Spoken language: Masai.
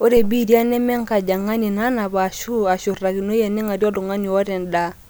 ore biitai neme enkajang'ani nanap aashu eshurtakinoi ening'arie oltung'ani oota endaa